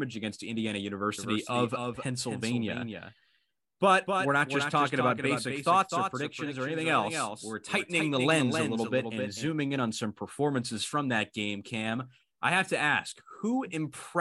against Indiana University of Pennsylvania. But we're not just talking about basic thoughts or predictions or anything else. We're tightening the lens a little bit and zooming in on some performances from that game, Cam. I have to ask who impressed